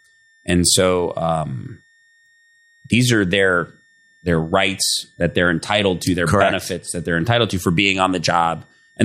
and so um, these are their their rights that they're entitled to, their Correct. benefits that they're entitled to for being on the job. And